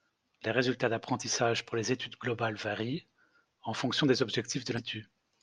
Les résultats d'apprentissage pour les études globales varient, en fonction des objectifs de l'institut.